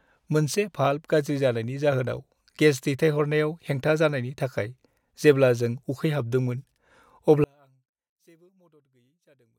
मोनसे भाल्भ गाज्रि जानायनि जाहोनाव गेस दैथायनायाव हेंथा जानायनि थाखाय जेब्ला जों उखैहाबदोंमोन, अब्ला आं जेबो मदद गैयै जादोंमोन।